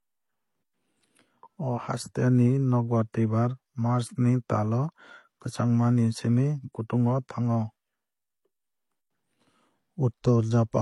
O haste ni nokbar twuibar march ni tal o kwchangma ni simi kutung o thango. Uttor japan